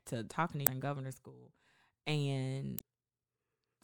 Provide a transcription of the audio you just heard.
to talking to in governor school. And